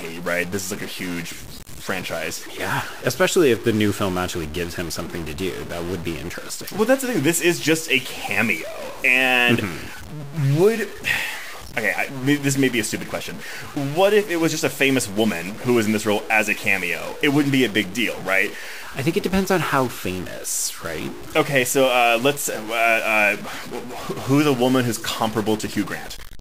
he, right? This is like a huge franchise. Yeah, especially if the new film actually gives him something to do, that would be interesting. Well, that's the thing. This is just a cameo, and mm-hmm. would. Okay, I, this may be a stupid question. What if it was just a famous woman who was in this role as a cameo? It wouldn't be a big deal, right? I think it depends on how famous, right? Okay, so uh, let's. Uh, uh, who's a woman who's comparable to Hugh Grant?